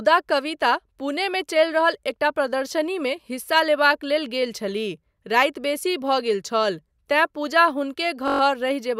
मुदा कविता, पुणे मे चलि रहल एकटा प्रदर्शनीमे हिस्सा लेबाक लेल गेल छलीह, राति बेसी भऽ गेल छल तेँ पूजा हुनके घर रहि